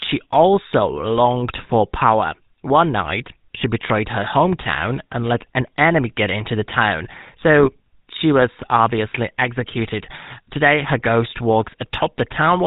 she also longed for power. One night, she betrayed her hometown and let an enemy get into the town. So she was obviously executed. Today, her ghost walks atop the town